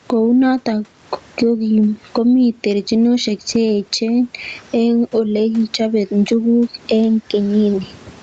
Kou notok komi terchinosiek che echen eng' olekichobe njuguk eng' kenyit ni.